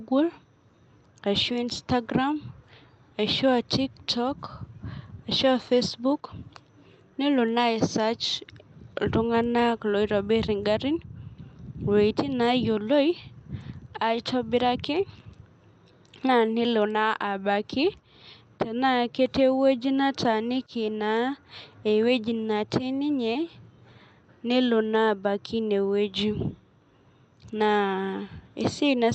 gugul ashu instagram, ashua tiktok ashua facebok nelo naa aisach iltunganak loitobiri ingarin iwejitin neyioloi naaa nelo naa abaiki tena ketii eweji netaaniki eweji netii ninye nelo naa abaiki ineweji ,naa esiai